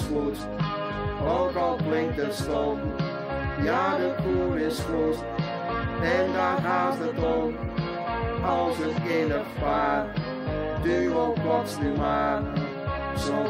goed, ook al klinkt de stom. Ja, de koer is goed, en daar gaat het om. Als het kinderpaar euro nu maar. Zo